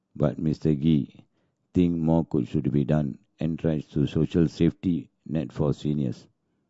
but Mister Gee think more could should be done to social safety net for seniors